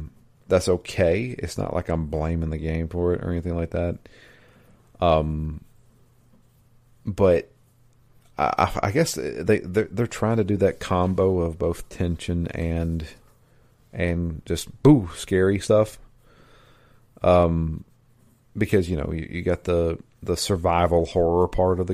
that's okay. It's not like I'm blaming the game for it or anything like that. Um, but I, I guess they they're, they're trying to do that combo of both tension and and just boo scary stuff. Um, because you know you, you got the the survival horror part of the